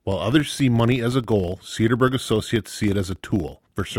While others see money as a goal, Cedarburg Associates see it as a tool for